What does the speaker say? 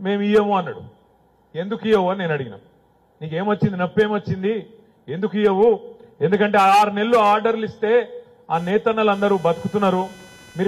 మేము ఇయ్యము అన్నాడు ఎందుకు ఇయ్యవు అని నేను అడిగినాం నీకేమొచ్చింది నప్పేమొచ్చింది ఎందుకు ఇవ్వవు ఎందుకంటే ఆరు నెలలు ఆర్డర్లు ఇస్తే ఆ నేతన్నలందరూ బతుకుతున్నారు మీరు